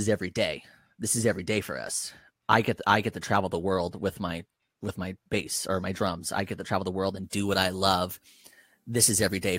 is every day. This is every day for us. I get I get to travel the world with my with my bass or my drums. I get to travel the world and do what I love. This is every day